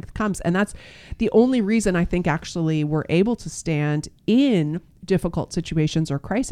comes. And that's the only reason I think actually we're able to stand in difficult situations or crisis